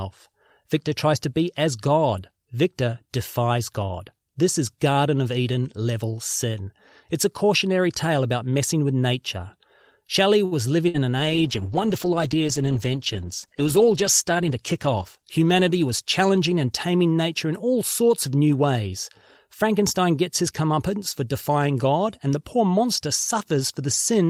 Victor tries to be as God, Victor defies God. This is Garden of Eden level sin. It's a cautionary tale about messing with nature. Shelley was living in an age of wonderful ideas and inventions. It was all just starting to kick off. Humanity was challenging and taming nature in all sorts of new ways. Frankenstein gets his comeuppance for defying God, and the poor monster suffers for the sin